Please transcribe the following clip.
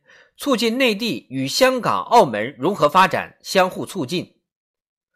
促进内地与香港、澳门融合发展，相互促进。